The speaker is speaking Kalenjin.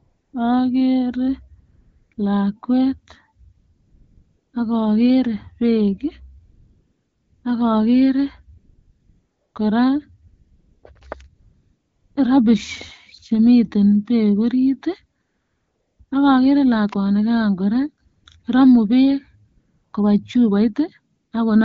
agere lakwet ak agere beek ak agere koraa rubbish chemiten beek orit ak agere lakwanikan kogeny ii koraa Ramu beek kobwa chupoit ak